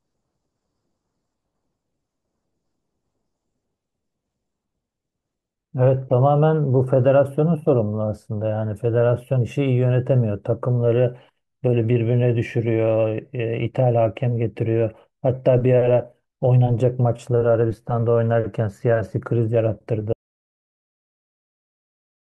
Evet tamamen bu federasyonun sorumlu aslında. Yani federasyon işi iyi yönetemiyor. Takımları böyle birbirine düşürüyor. e, ithal hakem getiriyor. Hatta bir ara oynanacak maçları Arabistan'da oynarken siyasi kriz yarattırdı. hareket